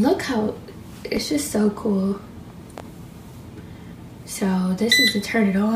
look how, it's just so cool. So this is to turn it